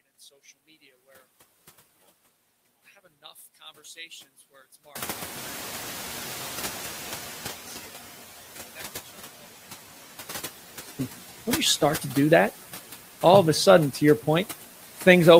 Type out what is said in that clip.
And social media where we don't we don't have enough conversations where it's Mark, how can I help you? Jeff, how can I help you? Let's see if we can connect each other with other people in our, our networks. And when you start to do that, all of a sudden, to your point, things